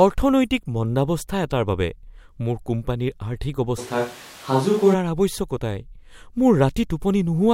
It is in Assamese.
অৰ্থনৈতিক মন্দাৱস্থা এটাৰ বাবে মোৰ কোম্পানীৰ আৰ্থিক অৱস্থাক সাজু কৰাৰ আৱশ্য়কতাই মোৰ ৰাতি টোপনি নোহোৱা